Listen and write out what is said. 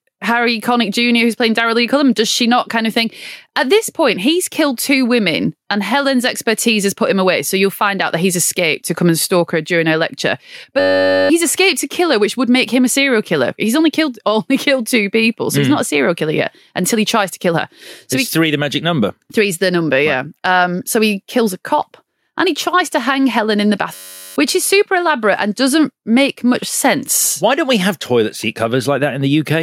Harry Connick Jr., who's playing Daryl Lee Cullum, does she not kind of thing? At this point, he's killed two women and Helen's expertise has put him away. So you'll find out that he's escaped to come and stalk her during her lecture. But he's escaped to kill her, which would make him a serial killer. He's only killed only killed two people, so mm. he's hmm. not a serial killer yet until he tries to kill her. So he, three the magic number. Three's the number, yeah. Right. Um, so he kills a cop and he tries to hang Helen in the bathroom, which is super elaborate and doesn't make much sense. Why don't we have toilet seat covers like that in the UK?